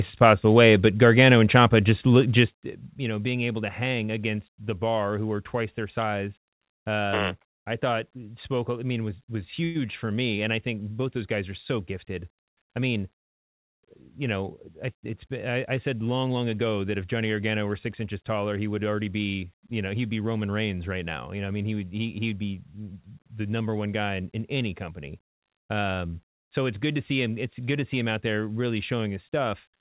possible way, but Gargano and Ciampa just just you know being able to hang against the bar, who are twice their size, uh, mm. I thought spoke. I mean, was was huge for me, and I think both those guys are so gifted. I mean, you know, I, it's I, I said long, long ago that if Johnny Gargano were six inches taller, he would already be you know he'd be Roman Reigns right now. You know, I mean, he would he he'd be the number one guy in, in any company. Um, so it's good to see him. It's good to see him out there really showing his stuff.